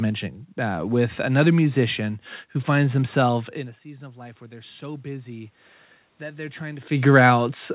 mentioning uh, with another musician who finds themselves in a season of life where they're so busy that they're trying to figure out